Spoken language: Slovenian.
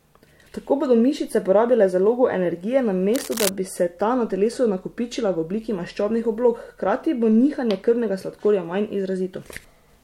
Tako bodo mišice porabile zalogo energije, namesto da bi se ta na telesu nakopičila v obliki maščobnih oblog, hkrati bo nihanje krvnega sladkorja manj izrazito.